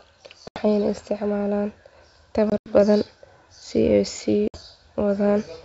waxayna isticmaalaan tamar badan si ay u sii wadaan